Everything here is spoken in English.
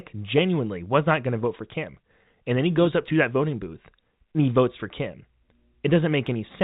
genuinely was not going to vote for Kim. And then he goes up to that voting booth and he votes for Kim. It doesn't make any